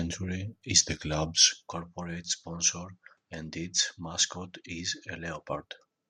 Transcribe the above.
Century is the club's corporate sponsor and its mascot is a leopard.